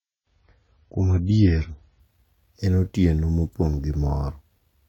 Kuom adier en otieno mopong' gi mor.